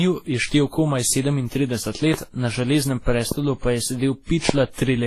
je štel komaj sedemintrideset let, na železnem prestolu pa je sedel pičla tri